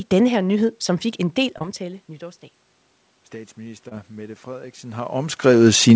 denne her nyhed, som fik en del omtale nytårsdag. Statsminister Mette Frederiksen har omskrevet sin